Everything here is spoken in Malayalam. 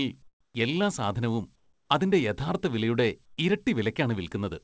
എല്ലാ സാധനവും അതിന്റെ യഥാര്‍ത്ഥ വിലയുടെ ഇരട്ടി വിലയ്ക്കാണ് വില്‍ക്കുന്നത്.